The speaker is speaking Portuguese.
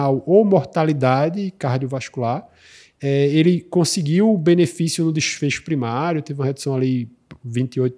ou mortalidade cardiovascular, é, ele conseguiu o benefício no desfecho primário, teve uma redução ali 28%,